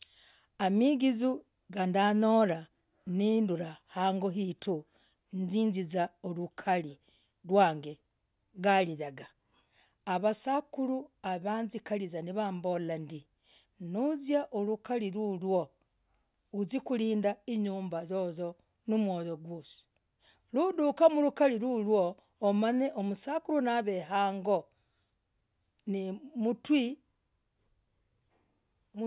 Amagizuu kah ndanyolah nindurah hang'oo hituu hinz zizaku lukariir rwag gali yangaa hawasakuruu alizikarizaa nakumborah ndii nuzia mlukarii lulwooo uzi uziekulindaa inyumbh yoyoyo na moyo gwosii noo dukah mrukalii rurwoo umenye vasukuru nav hang'oo ni nimtuii